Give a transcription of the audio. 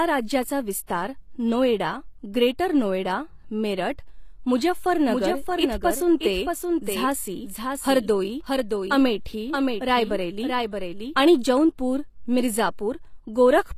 राज्याचा विस्तार नोएडा, ग्रेटर नोएडा, मेरठ, मुजफ्फरनगर इथंपासून ते झांसी, हरदोई, अमेेठी, रायबरेली, आणि जौनपूर, मिर्जापूर,